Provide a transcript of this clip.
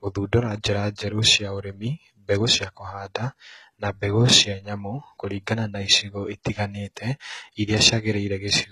gũthundũra njĩra njerũ cia ũrĩmi, mbegũ cia kũhanda, na mbegũ cia nyamũ kũringana, na icigo itiganĩte iria ciagĩrĩire gĩcigo